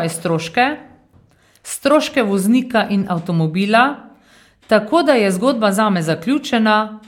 stroške, stroške voznika in avtomobila, tako da je zgodba zame zaključena,